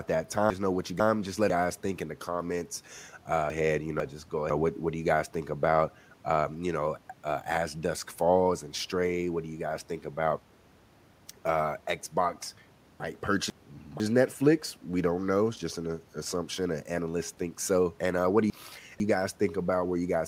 that time. Just let us know what you guys think in the comments. Uh, just go ahead. You know what? What do you guys think about? Um, you know, uh, as dusk falls and stray. What do you guys think about uh, Xbox might purchase Netflix. We don't know. It's just an uh, assumption. An analyst thinks so. And uh, what do you guys think about? Were you guys